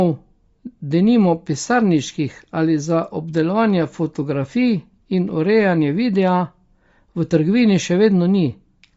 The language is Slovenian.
denimo pisarniških ali za obdelovanje fotografij in urejanje videa, v trgovini še vedno ni.